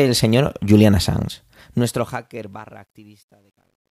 del señor Julian Assange, nuestro hacker barra activista de cabecera.